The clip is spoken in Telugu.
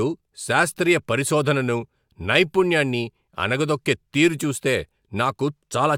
శాస్త్రీయ పరిశోధనను, నైపుణ్యాన్ని అణగదొక్కే తీరు చూస్తే నాకు చాలా